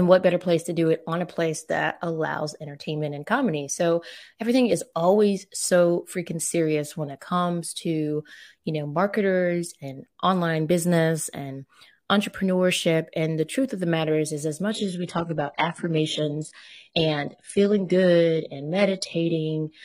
what better place to do it on a place that allows entertainment and comedy? So everything is always so freaking serious when it comes to, you know, marketers and online business and entrepreneurship. And the truth of the matter is, is as much as we talk about affirmations and feeling good and meditating